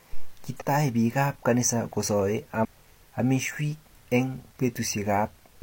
Kitestai biik ab kanisa kosae amishiw eng betusiek